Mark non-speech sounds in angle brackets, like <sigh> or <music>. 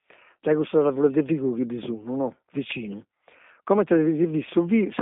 dai cussos arvures de figu chi bi sun no, <unintelligible> comente si fit su sa